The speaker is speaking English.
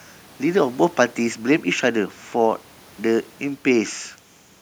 leader of both parties blamed each other for the impasse